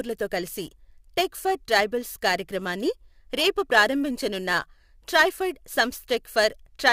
కలిసి tech for tribals కార్యక్రమాన్ని రేపు ప్రారంభించనున్న ట్రైఫెడ్ సంస్థటెక్ ఫర్